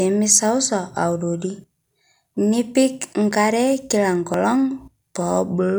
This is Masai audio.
pemeisausau aurorii nipik nkare kila nkolong' peebulu.